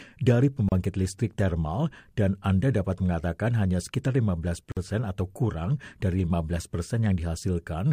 dari pembangkit listrik termal dan Anda dapat mengatakan hanya sekitar 15 persen atau kurang dari 15 persen yang dihasilkan